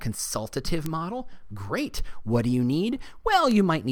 consultative model. Great. What do you need? Well, you might need